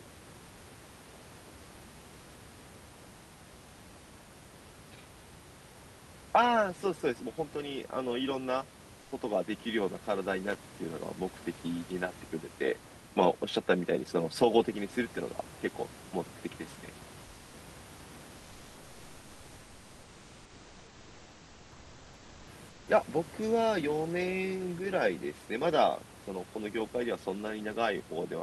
ああ、そうですそうです。もう本当に、あの、いろんなことができるような体になっていうのが目的になってくるんで、まあ、おっしゃったみたいに、その、総合的にするっていうのが結構目的ですね。いや、僕は4年ぐらいですね。まだ、その、この業界ではそんなに長い方で